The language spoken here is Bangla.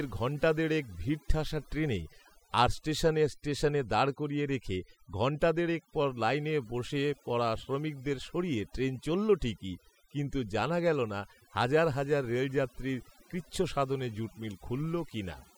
ঘন্টা দেড়েক ভিড়ঠাসা ট্রেনে আর স্টেশনে স্টেশনে দাঁড় করিয়ে রেখে ঘন্টা দেড়েক পর লাইনে বসে পরা শ্রমিকদের সরিয়ে ট্রেন চলল ঠিকই, কিন্তু জানা গেল না হাজার হাজার রেলযাত্রীর কৃচ্ছসাধনে জুটমিল খুলল কী না